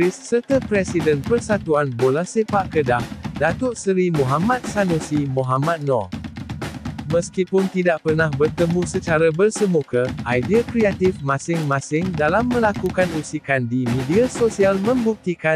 serta Presiden Persatuan Bola Sepak Kedah, Datuk Seri Muhammad Sanusi Muhammad Noor. Meskipun tidak pernah bertemu secara bersemuka, idea kreatif masing-masing dalam melakukan usikan di media sosial membuktikan